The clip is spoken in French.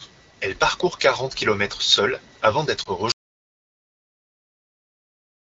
Elle parcourt quarante kilomètres seule avant d'être rejointe